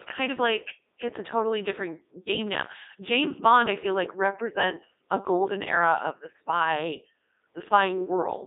kind of like it's a totally different game now. James Bond I feel like represents a golden era of the spy the spying world,